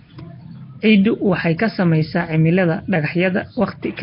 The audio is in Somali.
Ciiddu waxay ka samaysaa cimilada dhagaxyada waqti ka